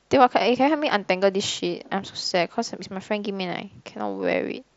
then what can you help me untangle this shit I'm so sad cause it's my friend give me leh cannot wear it